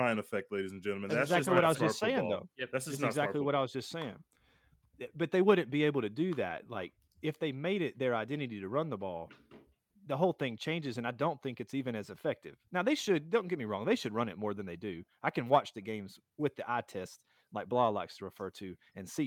effect, ladies and gentlemen. That's, That's exactly what I was just saying, football. though. Yep. That's just exactly what I was just saying. But they wouldn't be able to do that. Like, if they made it their identity to run the ball, the whole thing changes, and I don't think it's even as effective. Now they should don't get me wrong; they should run it more than they do. I can watch the games with the eye test, like Blah likes to refer to, and see